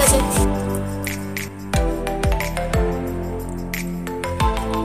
আছে